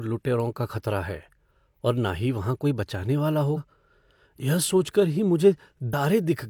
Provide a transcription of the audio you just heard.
लुटेरों का ख़तरा है और न ही वहाँ कोई बचाने वाला होगा, यह सोच कर ही मुझे तारे दिख